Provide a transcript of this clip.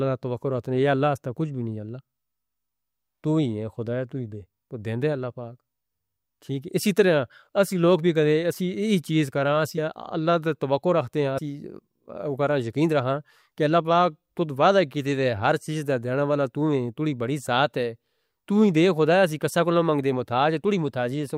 دا توقع رہتے ہیں یا اللہ اس تا کچھ بھی نہیں اللہ تو ہی ہیں خدا ہے تو ہی دے وہ دیتے ہیں اللہ پاک اسی طرح ہم لوگ بھی کبھی یہی چیز کر رہے ہیں ہم اللہ دا توقع رکھتے ہیں ہم یقین رکھتے ہیں کہ اللہ پاک تو نے وعدہ کیتے دے ہر شئے دا دینا والا تو ہی دے خدا ہے ہم کس سے نہیں مانگ دے محتاج ہیں توڑی محتاجی